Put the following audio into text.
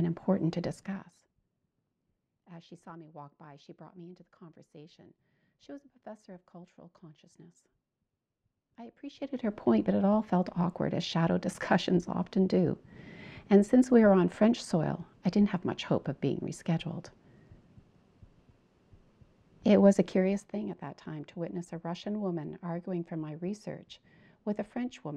and important to discuss. As she saw me walk by, she brought me into the conversation. She was a professor of cultural consciousness. I appreciated her point, but it all felt awkward, as shadow discussions often do. And since we were on French soil, I didn't have much hope of being rescheduled. It was a curious thing at that time to witness a Russian woman arguing for my research with a French